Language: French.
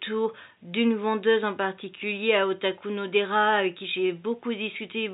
retour d'une vendeuse en particulier à Otaku Nodera avec qui j'ai beaucoup discuté,